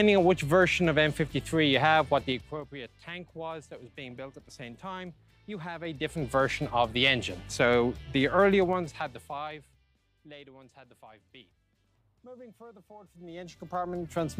on which version of M53 you have, what the appropriate tank was that was being built at the same time, you have a different version of the engine. So the earlier ones had the 5, later ones had the 5B. Moving further forward from the engine compartment